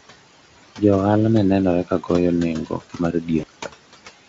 jo ohala ne nenore ka goyo nengo mar diegka